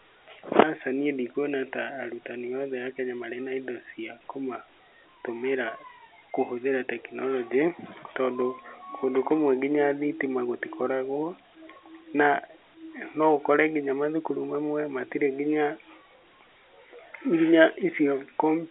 Aca niĩ ndikuona ta arutani othe a Kenya marĩ na indo cia kũmatũmĩra kũhũthĩra tekinoronjĩ tondũ kũndũ kũmwe nginya thitima gũtikoragwo na noũkore nginya mathukuru mamwe matirĩ nginya nginya icio